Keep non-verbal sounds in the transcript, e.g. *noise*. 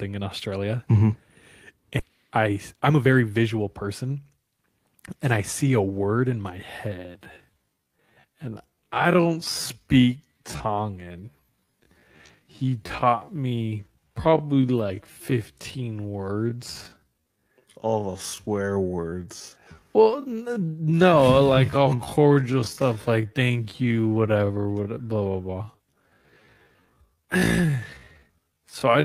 in Australia. Mm-hmm. I, I'm a very visual person, and I see a word in my head and I don't speak Tongan. He taught me probably like 15 words. All the swear words. Well, no, like all cordial stuff, like thank you, whatever, blah, blah, blah. *clears throat* so I